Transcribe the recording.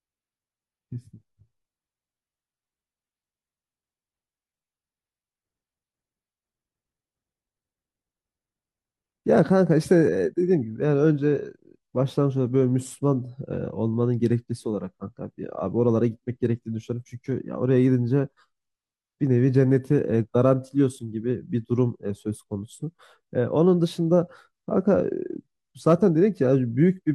Kesin. Ya kanka işte e, dediğim gibi yani önce başlangıçta böyle Müslüman e, olmanın gerekçesi olarak kanka bir, abi oralara gitmek gerektiğini düşünüyorum. Çünkü ya oraya gidince bir nevi cenneti e, garantiliyorsun gibi bir durum e, söz konusu. E, onun dışında kanka e, zaten dedik ya büyük bir